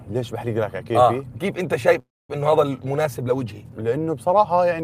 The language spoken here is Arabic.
ليش بحلق لك على آه، كيفي؟ آه. كيف انت شايف انه هذا المناسب لوجهي؟ لانه بصراحه يعني